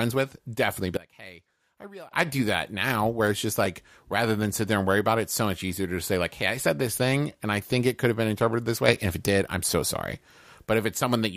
with, definitely be like, "Hey, I realize I do that now where it's just like rather than sit there and worry about it, it's so much easier to just say like, Hey, I said this thing and I think it could have been interpreted this way. And if it did, I'm so sorry. But if it's someone that